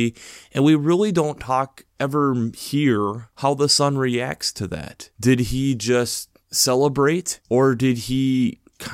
And we really don't talk ever hear how the son reacts to that. Did he just celebrate or did he kind